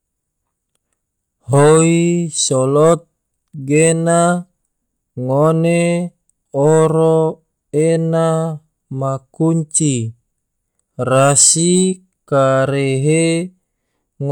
Hoi slot gena ngone oro ena ma kunci rasi karehe